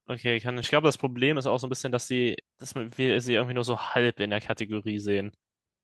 okay, kann ich ich glaube, das Problem ist auch so ein bisschen, dass sie, dass wir sie irgendwie nur so halb in der Kategorie sehen.